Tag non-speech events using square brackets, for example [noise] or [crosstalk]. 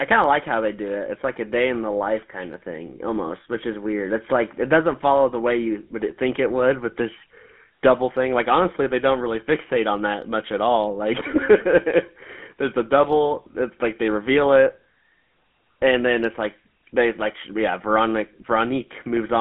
I kind of like how they do it. It's like a day in the life kind of thing, almost, which is weird. It's like it doesn't follow the way you would think it would with this double thing. Like honestly, they don't really fixate on that much at all. Like [laughs] there's the double. It's like they reveal it, and then it's like they like yeah, Veronica Veronique moves